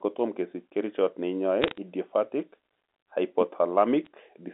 tom kesich kerichot neinyoe idiopathic hypothalamic